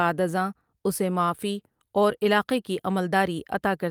بعد ازاں اسے معافی اور علاقے کی عملداری عطا کر